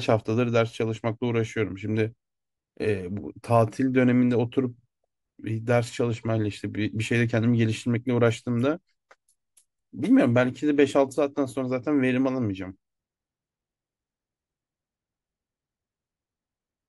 haftadır ders çalışmakla uğraşıyorum. Şimdi e, bu tatil döneminde oturup bir ders çalışmayla işte bir, bir şeyle kendimi geliştirmekle uğraştığımda bilmiyorum belki de beş altı saatten sonra zaten verim alamayacağım.